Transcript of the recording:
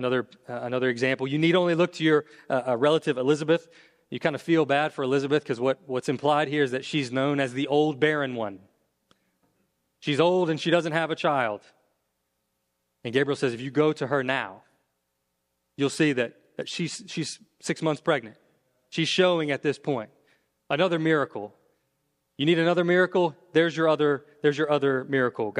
another, uh, another example. You need only look to your uh, relative Elizabeth. You kind of feel bad for Elizabeth because what, what's implied here is that she's known as the old barren one. She's old and she doesn't have a child. And Gabriel says, if you go to her now, you'll see that, that she's, she's six months pregnant. She's showing at this point another miracle. You need another miracle? There's your other, there's your other miracle.